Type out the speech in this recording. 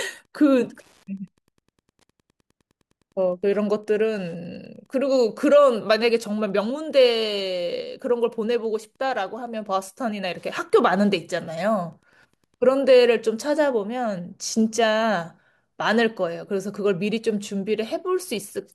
그 어, 그런 것들은, 그리고 그런, 만약에 정말 명문대 그런 걸 보내보고 싶다라고 하면 버스턴이나 이렇게 학교 많은 데 있잖아요. 그런 데를 좀 찾아보면 진짜 많을 거예요. 그래서 그걸 미리 좀 준비를 해볼 수 있을까?